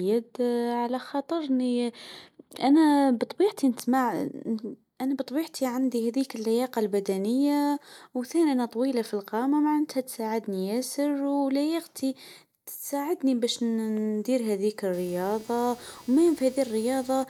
اليد على خاطرني أنا بطبيعتي نسمع أنا بطبيعتي عندي هذيك اللياقه البدنيه وثاني أنا طويله في القامه معناتها تساعدني ياسر ولياقتي تساعدني باش ندير هذيك الرياضه .المهم في هذه الرياضه